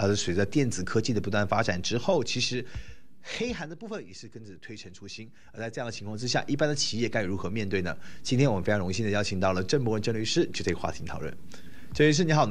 而随着电子科技的不断发展之后，其实黑函的部分也是跟着推陈出新。而在这样的情况之下，一般的企业该如何面对呢？今天我们非常荣幸的邀请到了郑博仁郑律师，就这个话题讨论。陈医师，你好，能